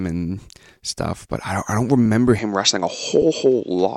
and stuff, but I don't, I don't remember him wrestling a whole whole lot.